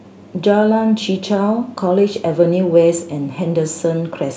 Jalan Chichau College Avenue West and Henderson